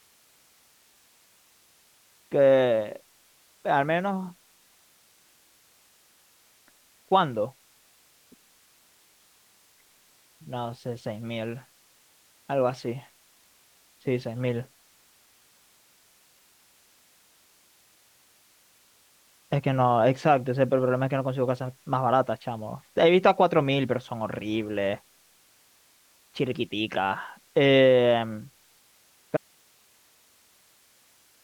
Que al menos, ¿cuándo? No sé, seis mil, algo así. Sí, seis mil. Es que no, exacto, ese es el problema es que no consigo casas más baratas, chamo. He visto a cuatro mil, pero son horribles. Chiriquitica. Em, Caso